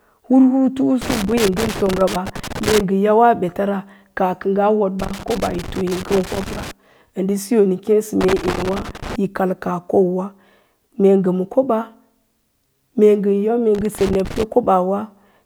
hurhur to'usu bə yin ngən tomra ɓa, mee ngə yauwa betara, kaa kə ngaa wodɓa koɓaa yi too yi ngan hok ra, ndə siyo nə kéésə mee ééwá yi kalaka kouwa, mee ngə ma, koɓaa ngən yau mee ngə se nemto kobnawa